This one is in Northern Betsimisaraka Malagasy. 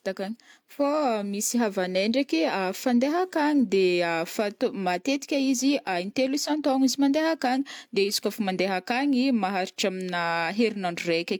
takagny, fao misy havanay ndraiky fandeha akagny, de fatao- matetiky izy in-telo isan-taogno izy mandeha akagny, de izy kaofa mandeha akagny maharitra amina herin'andro raiky